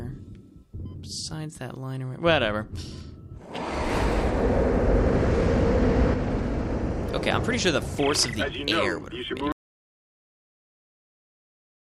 Besides that line around... Whatever. Okay, I'm pretty sure the force of the As you air know, would... Ishimura